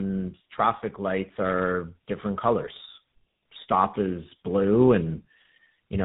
traffic lights are different colors. Stop is blue, and you